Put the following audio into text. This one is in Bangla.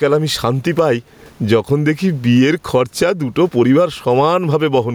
আমি শান্তি পাই যখন দেখি বিয়ের খরচা দুটো পরিবার সমানভাবে বহন